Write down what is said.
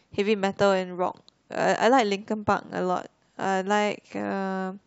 heavy metal and rock uh I like Linkin-Park a lot I like uh